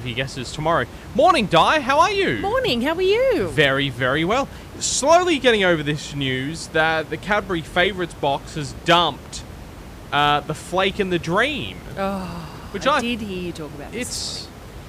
your guesses tomorrow. Morning, Di. How are you? Morning. How are you? Very, very well. Slowly getting over this news that the Cadbury Favourites box has dumped uh, the Flake and the Dream. Oh, which I, I did hear you talk about this, it's, this morning